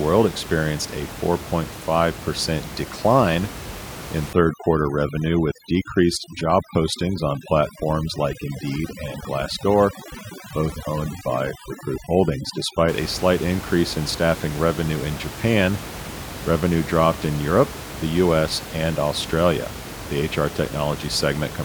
world, experienced a 4.5% decline in third quarter revenue with decreased job postings on platforms like Indeed and Glassdoor, both owned by Recruit Holdings. Despite a slight increase in staffing revenue in Japan, revenue dropped in Europe, the US, and Australia the HR technology segment